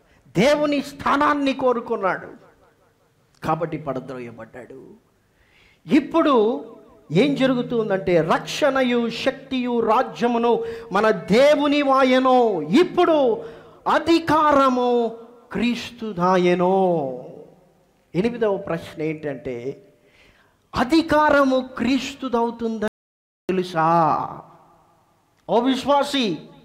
దేవుని స్థానాన్ని కోరుకున్నాడు కాబట్టి పడద్రోయబడ్డాడు ఇప్పుడు ఏం జరుగుతుందంటే రక్షణయు శక్తియు రాజ్యమును మన దేవుని వాయను ఇప్పుడు అధికారము క్రీస్తు నాయనో ఎనిమిదవ ప్రశ్న ఏంటంటే అధికారము క్రీస్తుదవుతుందని తెలుసా ఓ విశ్వాసి